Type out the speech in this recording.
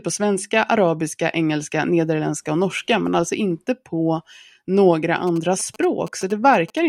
på svenska, arabiska, engelska, nederländska och norska, men alltså inte på några andra språk. Så det verkar